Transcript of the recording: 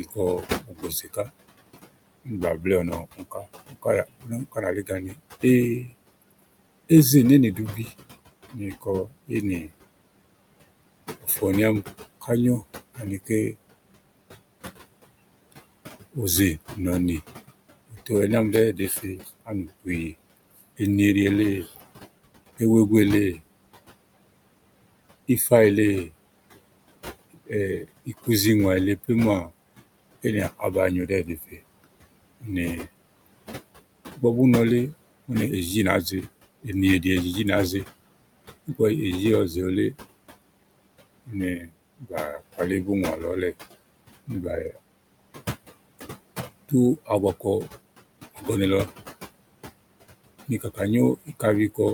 kɔ ògòzè ká, bà bléè ɔnɔà ùni kà nà li ígani ee eyi ìí ze sònìà éyi nì ìɖubi éle ni kɔ eyi nì ɔ̀fɔ̀ni àámi kà nyo anikɛ̀ òzè nɔ̀nì òto ɛnɛ̀ àámi ɖɛɛ ɖèè fe àá nì ùku ìyì, ènì èɖi èle uku éle, ifa èle nì iku zi ŋòà èle plèmù maà, à baà nyo. Ìgbɔ bùni nɔ elé ùni èJìJì nàá ze ènìèɖi èJìJì nàá ze ùni bà kpalí bùni ìŋòwà lɔ ɔ̀lɛ̀ ùni bà tù àbua kɔ ɔ̀gɔ̀nì lɔ ni kà nyo ikabi kɔ